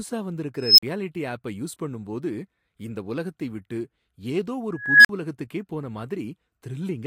புதுசா வந்திருக்கிற ரியாலிட்டி ஆப்ப யூஸ் பண்ணும்போது இந்த உலகத்தை விட்டு ஏதோ ஒரு உலகத்துக்கே போன மாதிரி த்ரில்லிங்கா